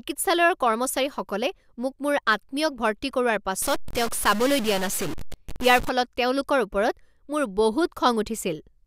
চিকিৎসালয়ৰ কৰ্মচাৰীসকলে মোক মোৰ আত্মীয়ক ভৰ্তি কৰোৱাৰ পাছত তেওঁক চাবলৈ দিয়া নাছিল। ইয়াৰ ফলত তেওঁলোকৰ ওপৰত মোৰ বহুত খং উঠিছিল।